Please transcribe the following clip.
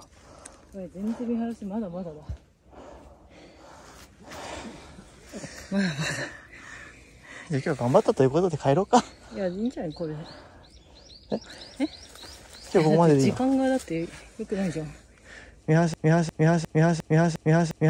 全然見晴らしまだまだだまだまだじゃあ今日頑張ったということで帰ろうかいやいいんじゃないこれええ今日ここまででいい時間がだってよくないじゃん見晴らし